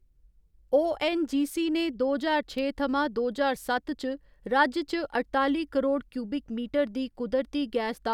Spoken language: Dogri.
ओ.ऐन्न.जी.सी. ने दो ज्हार छे थमां दो ज्हार सत्त च राज्य च अठताली करोड़ क्यूबिक मीटर दी कुदरती गैस दा